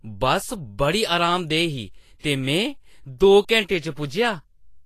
बस्स बड़ी आरामदेह् ही ते में दो घैंटे च पुज्जेआ।